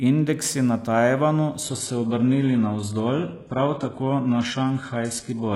Indeksi na Tajvanu so se obrnili navzdol, prav tako na šanghajski